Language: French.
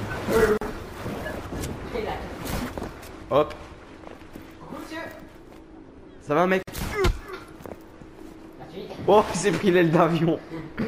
Hop. Ça va, mec Oh, il s'est pris l'aile d'avion.